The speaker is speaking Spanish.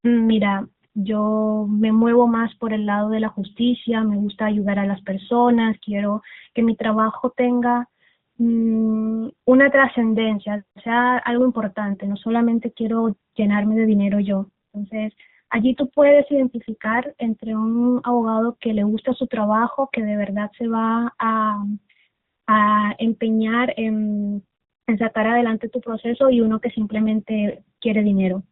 "Mm, mira, yo me muevo más por el lado de la justicia, me gusta ayudar a las personas, quiero que mi trabajo tenga mmm, una trascendencia, sea algo importante, no solamente quiero llenarme de dinero yo. Entonces, Allí tú puedes identificar entre un abogado que le gusta su trabajo, que de verdad se va a, a empeñar en, en sacar adelante tu proceso y uno que simplemente quiere dinero,